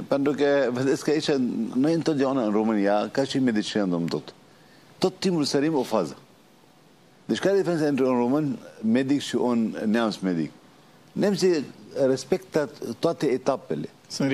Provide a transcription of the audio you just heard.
pentru că vedeți că aici, noi întotdeauna în România, ca și în medicină, domn tot, tot timpul sărim o fază. Deci care e diferența între un român medic și un neamț medic? Nemții respectă toate etapele. Sunt